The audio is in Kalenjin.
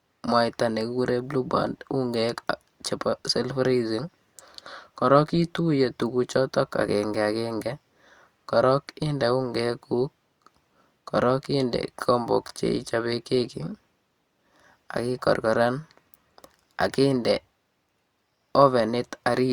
mwaita ne kigure blueband ungek chebo self raising. Kora ituiye tuguchoto agenge agenge, korong inde ungek kigombok chei choben kegit ak ikorokan ak inde ovenit orit.